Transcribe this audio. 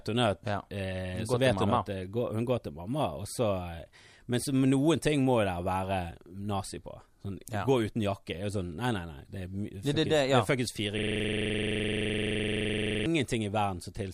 hun at, ja. Eh, hun, går så vet hun, at går, hun, går til mamma, og så men som noen ting må jo der være nazi på. Sånn, ja. Gå uten jakke. er jo Sånn, nei, nei, nei. Det er, fuckings, det, det, fire ingenting i verden som